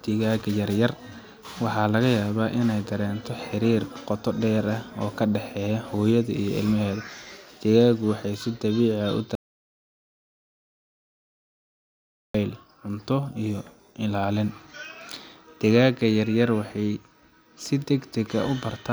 digaag yar yar, waxaa laga yaabaa inaay dareento xiriirka qoto dheer ee ka dhexeeya hooyada iyo ilmaheeda. Digaagaddu waxay si dabiici ah u kulayl, cunto, iyo ilaalin Digaag yar yar waxay si degdeg ah u bartaan